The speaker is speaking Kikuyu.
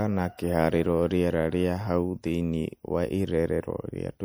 na kĩharĩro rĩera rĩa hau thĩinĩ wa irerero rĩa